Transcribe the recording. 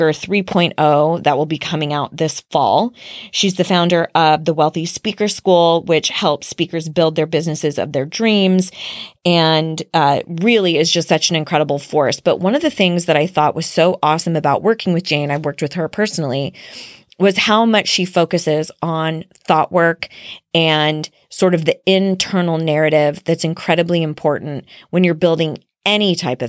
3.0 that will be coming out this fall. She's the founder of the Wealthy Speaker School, which helps speakers build their businesses of their dreams and uh, really is just such an incredible force. But one of the things that I thought was so awesome about working with Jane, I worked with her personally was how much she focuses on thought work and sort of the internal narrative that's incredibly important when you're building any type of